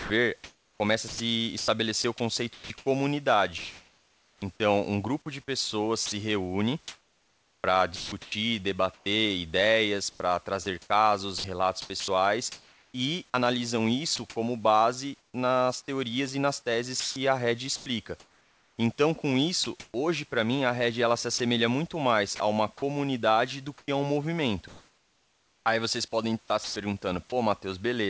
ver, começa a se estabelecer o conceito de comunidade. Então, um grupo de pessoas se reúne para discutir, debater ideias, para trazer casos, relatos pessoais e analisam isso como base nas teorias e nas teses que a Red explica. Então, com isso, hoje para mim a Red ela se assemelha muito mais a uma comunidade do que a um movimento. Aí vocês podem estar tá se perguntando, pô, Matheus, beleza,